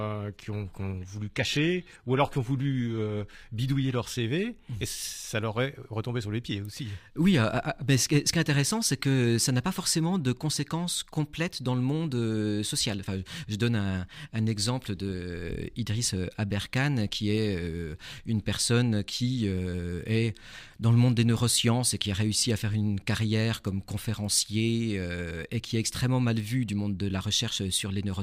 qui, ont, voulu cacher ou alors qui ont voulu bidouiller leur CV et mmh. ça leur est retombé sur les pieds aussi. Oui, ah, ah, ah, mais ce qui est, intéressant, c'est que ça n'a pas forcément de conséquences complètes dans le monde social. Enfin, je donne un exemple exemple de Idriss euh, Aberkan, qui est euh, une personne qui euh, est dans le monde des neurosciences et qui a réussi à faire une carrière comme conférencier et qui est extrêmement mal vu du monde de la recherche sur les